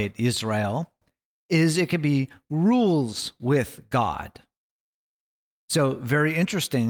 Israel is it could be rules with God. So, very interestingly,